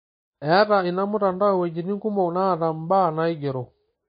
Eeta ina mtandao wejitin kumok naata mbaa naaigero